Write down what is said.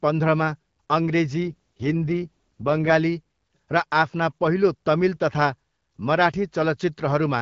पन्ध्रमा अङ्ग्रेजी, हिन्दी, बङ्गाली र आफ्ना पहिलो तमिल तथा मराठी चलचित्रहरूमा